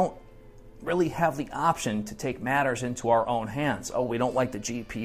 really have the option to take matters into our own hands. Oh, we don't like the GPU?